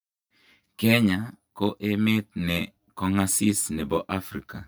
kenya ko emet ne kong'asis ne bo Afrika.